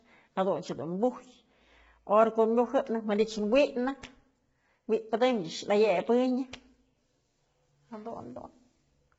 jadunch jedun bujyë ora ko myujë'ënë manytë ëch wi'inë, wi'ipëdënyë manytë ayëbënyë jadun yëdun.